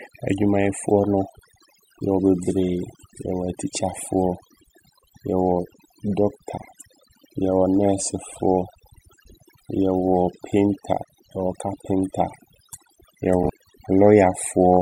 Adwumayɛfoɔ no yɛwɔ bebree. Yɛwɔ atikyafoɔ. Yɛwɔ doctor Yɛwɔ nɛɛsefoɔ Yɛwɔ painter. Yɛwɔ kapenta. Yɛwɔ lɔyafoɔ.